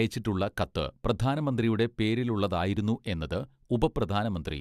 അയച്ചിട്ടുള്ള കത്ത് പ്രധാനമന്ത്രിയുടെ പേരിലുള്ളതായിരുന്നു എന്നത് ഉപപ്രധാനമന്ത്രി